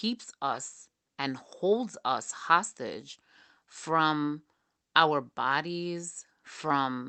keeps us and holds us hostage from our bodies, from